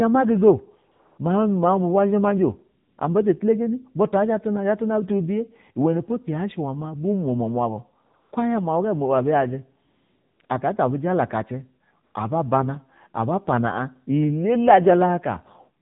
maubua zhi maji abata talani azha atuna azha atuna buta bibye uwenapo bumo umama ba, ko mau ga moo a buyaji aka ata ata abujakaci a babana a ba pana a iyi elale a jala kaka